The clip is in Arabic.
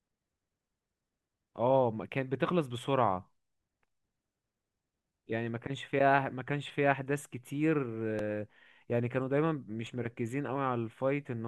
اه ما كانت بتخلص بسرعة يعني ما كانش فيها ما كانش فيها احداث كتير آه، يعني كانوا دايما مش مركزين قوي على الفايت ان